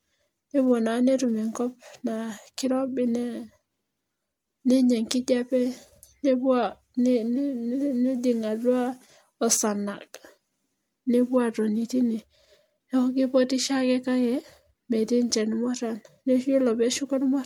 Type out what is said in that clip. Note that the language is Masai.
nepuo naa netum enkop naa keirobi nenya enkijape nepuo nejing' atua osanag, nepuo aatonii teine neeku keipotisho akee kakee metii nche irmurran, iyolo peeshuko irmurran